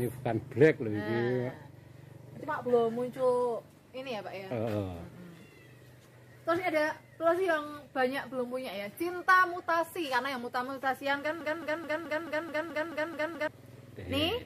Ini bukan black loh nah. ini. Cuma belum muncul ini ya Pak ya. oh. Hmm. Terus ada plus yang banyak belum punya ya. Cinta mutasi karena yang mutasi mutasian kan Nih